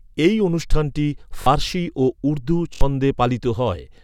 এই অনুষ্ঠানটি ফারসি ও উর্দু ছন্দে পালিত হয়।